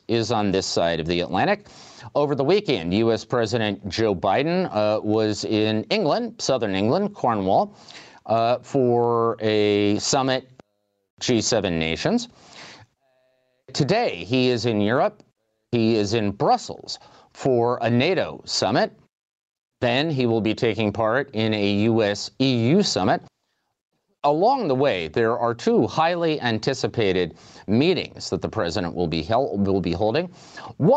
is on this side of the Atlantic. Over the weekend, U.S. President Joe Biden uh, was in England, southern England, Cornwall, uh, for a summit, G7 nations. Today, he is in Europe. He is in Brussels for a NATO summit. Then he will be taking part in a U.S. EU summit along the way, there are two highly anticipated meetings that the president will be, held, will be holding. One